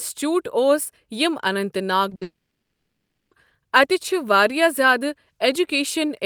institute اوس یِم اننت ناگ اتہِ چھِ واریاہ زیادٕ اٮ۪جکیشن